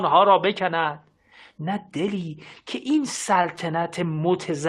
آنها را بکند نه دلی که این سلطنت متزلزل